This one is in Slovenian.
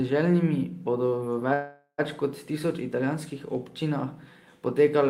deželnimi bodo v več kot tisoč italijanskih občinah potekale